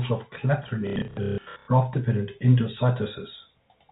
of clathrin-independent raft-dependent endocytosis.